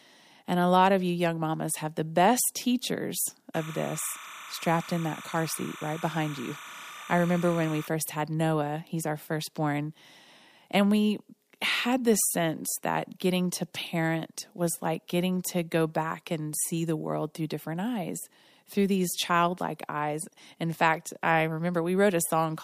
And a lot of you young mamas have the best teachers of this strapped in that car seat right behind you. I remember when we first had Noah, he's our firstborn, and we had this sense that getting to parent was like getting to go back and see the world through different eyes, through these childlike eyes. In fact, I remember we wrote a song